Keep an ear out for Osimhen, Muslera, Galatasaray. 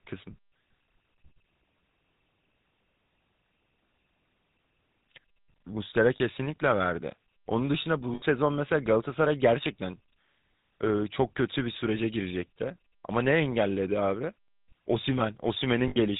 kısım. Muslera kesinlikle verdi. Onun dışında bu sezon mesela Galatasaray gerçekten e, çok kötü bir sürece girecekti. Ama ne engelledi abi? Osimhen, Osimhen'in gelişi.